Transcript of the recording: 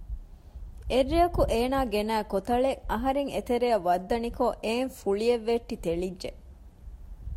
އެއްރެއަކު އޭނާ ގެނައި ކޮތަޅެއް އަހަރެން އެތެރެއަށް ވައްދަނިކޮށް އެއިން ފުޅިއެއް ވެއްޓި ތެޅިއްޖެ